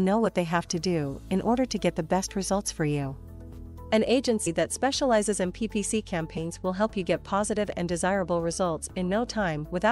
know what they have to do in order to get the best results for you. An agency that specializes in PPC campaigns will help you get positive and desirable results in no time without